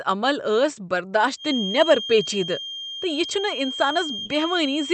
عمل ٲس برداشتہٕ نیبر پیچیدٕ، تہٕ یہ چھنہٕ انسانس بہوٲنی ز